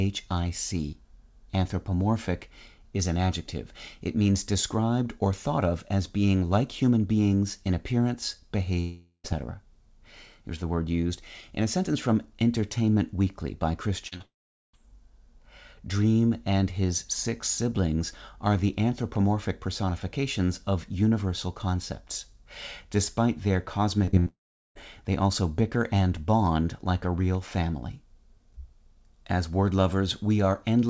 Anthropomorphic is an adjective. It means described or thought of as being like human beings in appearance, behavior, etc here's the word used, in a sentence from Entertainment Weekly by Christian Dream and his six siblings are the anthropomorphic personifications of universal concepts. Despite their cosmic they also bicker and bond like a real family. As word lovers, we are